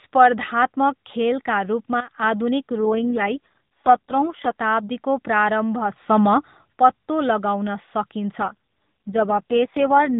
प्रतिस्पर्धात्मक खेलका रूपमा आधुनिक रोइङलाई सत्रौँ शताब्दीको प्रारम्भसम्म पत्तो लगाउन सकिन्छ जब पेसेवर